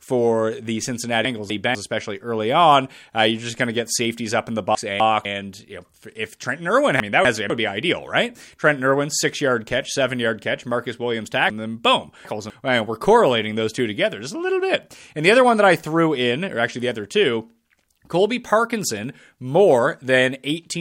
for the Cincinnati Bengals, especially early on. Uh, you're just going to get safeties up in the box. And you know, if Trenton Irwin has, I mean, that would be ideal, right? Trenton Irwin, six yard catch, seven yard catch, Marcus Williams tackles, and then boom, we're correlating those two together just a little bit. And the other one that I I threw in, or actually the other two, Colby Parkinson more than